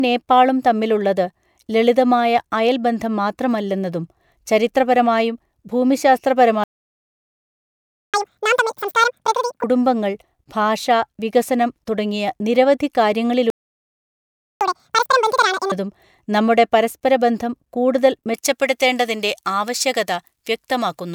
നേപ്പാളും തമ്മിലുള്ളത് ലളിതമായ അയല്‍ ബന്ധം മാത്രമല്ലെന്നതും ചരിത്രപരമായും ഭൂമിശാസ്ത്രപരമായും നാം തമ്മില്‍ സംസ്കാരം, പ്രകൃതി, കുടുംബങ്ങള്‍, ഭാഷ, വികസനം തുടങ്ങിയ നിരവധി കാര്യങ്ങളിലൂടെ പരസ്പരം ബന്ധിതരാണ് എന്നതും നമ്മുടെ പരസ്പര ബന്ധംകൂടുതല്‍ മെച്ചപ്പെടുത്തേണ്ടതിന്‍റെ ആവശ്യകത വ്യക്തമാക്കുന്നു,